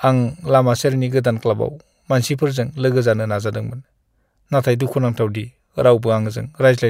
आं लामा सेरनि गोदान क्लाबाव मानसिफोरजों लोगो जानो नाजादोंमोन, नाथाय दुखुनांथाव दि रावबो आंजों रायज्लायनो